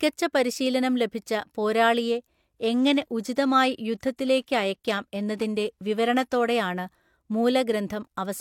മികച്ച പരിശീലനം ലഭിച്ച പോരാളിയെ എങ്ങനെ ഉചിതമായി യുദ്ധത്തിലേക്ക് അയയ്ക്കാം എന്നതിന്‍റെ വിവരണത്തോടെയാണ് മൂലഗ്രന്ഥം